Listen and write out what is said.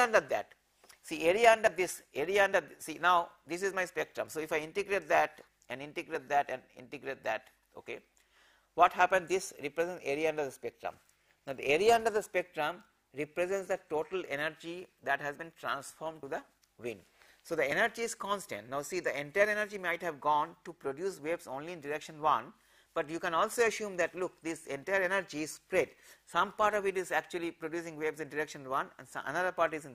under that, see area under this, area under, this, see now this is my spectrum. So if I integrate that and integrate that and integrate that, okay. What happened? This represents area under the spectrum. Now the area under the spectrum represents the total energy that has been transformed to the wind. So the energy is constant. Now see the entire energy might have gone to produce waves only in direction 1, but you can also assume that look this entire energy is spread some part of it is actually producing waves in direction 1 and another part is in